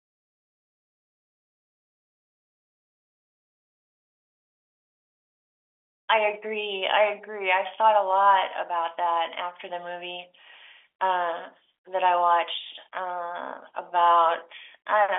I agree. I agree. I thought a lot about that after the movie uh, that I watched uh, about, I don't